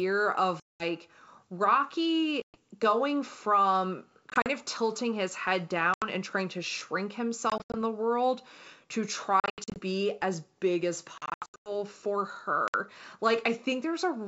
of like Rocky going from kind of tilting his head down and trying to shrink himself in the world to trying to be as big as possible for her. Like I think there's a